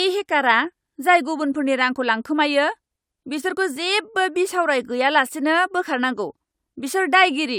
हेकारा, जाय गुबुनफोरनि रांखौ लांखोमायो, बिसोरखौ जेबो बिसावराय गैयालासेनो बोखारनांगौ। बिसोर दायगिरि!